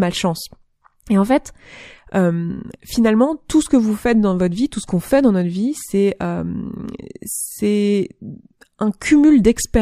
malchance. Et en fait, euh, finalement, tout ce que vous faites dans votre vie, tout ce qu'on fait dans notre vie, c'est c'est un cumul